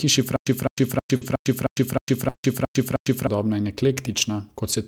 Hiši sodobna in eklektična, kot se